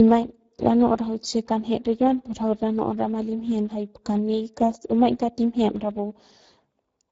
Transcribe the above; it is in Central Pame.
maiñ lanu'ut rajuik se kanjet rikiuan pu rajuik lanu'ut ramat limjien jay pu kanikas u maiñ kauk timjiem rapu